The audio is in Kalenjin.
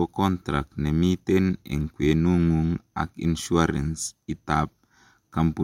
contract nemiten en kwenengung ak insurance itab